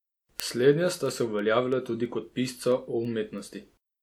Slednja sta se uveljavila tudi kot pisca o umetnosti.